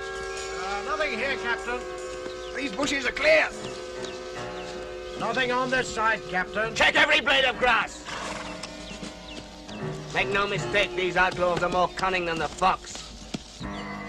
nothing here, Captain. These bushes are clear. Nothing on this side, Captain. Check every blade of grass. Make no mistake, these outlaws are more cunning than the fox.